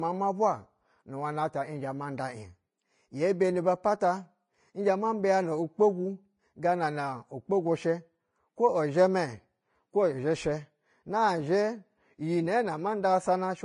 ma maa ma vwa n nata nzhe ma nda ye bani a pata n zhe mbiyana ukpo gu gam ana ukpogu shɛ hwo uzhimɛɛhwo uzhe shv na zhɛ iyi name ma nda sasana